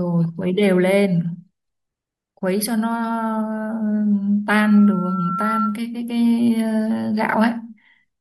rồi khuấy đều lên khuấy cho nó tan đường tan cái cái cái ờ, gạo ấy